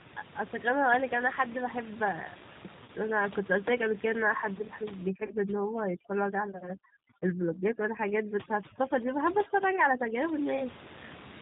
أصل كان هقولك أنا حد بحب أنا كنت قلت لك قبل كده إن أنا حد بحب بيحب إن هو يتفرج على الفلوجات والحاجات بتاعة السفر دي بحب أتفرج على تجارب الناس